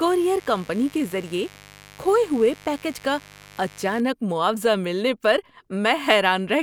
courier company کے ذریعے کھوئے ہوئے پیکیج کا اچانک معاوضہ ملنے پر میں حیران رہ